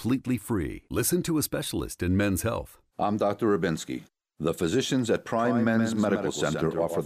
completely free. Listen to a specialist in men's health. I'm Dr. Rubinsky. The physicians at Prime Men's Medical Center offer